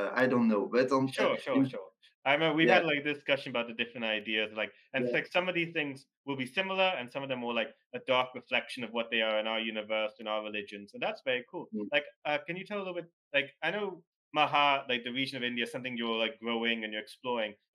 I don't know, but on sure, sure, in, sure. I mean, we've yeah. had like a discussion about the different ideas, like, and yeah. like some of these things will be similar, and some of them will like a dark reflection of what they are in our universe, in our religion. So that's very cool. Mm. Like, uh, can you tell a little bit? Like, I know Maha, like the region of India, something you're like growing and you're exploring.